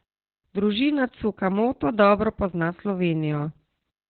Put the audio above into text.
Družina Tsukamoto dobro pozna Slovenijo.